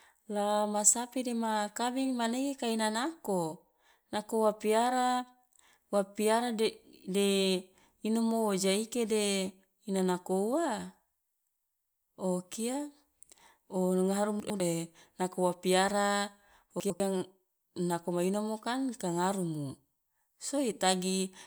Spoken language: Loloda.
La ma sapi dema kabing manege kai i nanako, nako wa piara wa piara de de inomo wa jaike de ina nako ua? O kia o lo ngarumu nako wa piara o kia nako ma inomo kan ka ngarumu so i tagi